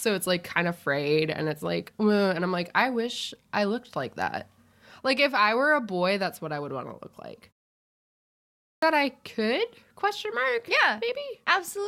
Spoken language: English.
So it's like kind of frayed and it's like, and I'm like, I wish I looked like that. Like if I were a boy, that's what I would want to look like. that I could? Question mark? Yeah. Maybe? Absolutely.